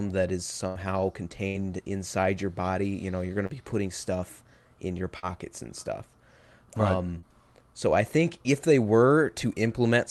that is somehow contained inside your body. You know, you're going to be putting stuff in your pockets and stuff. Right. Um, so I think if they were to implement